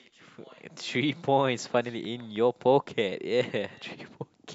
three points finally in your pocket yeah three point